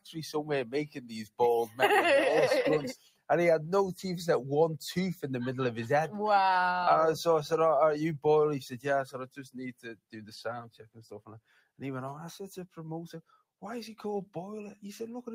somewhere making these bald men with all And he had no teeth, except one tooth in the middle of his head. Wow. And so I said, oh, are you boiling? He said, yeah. I said, I just need to do the sound check and stuff. And, he went on. Oh, I said to the promoter, why is he called Boiler? He said, look at